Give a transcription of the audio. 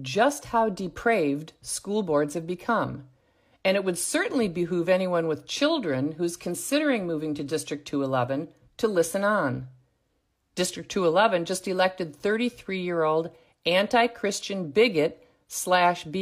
just how depraved school boards have become. And it would certainly behoove anyone with children who's considering moving to District 211 to listen on. District 211 just elected 33 year old anti Christian bigot slash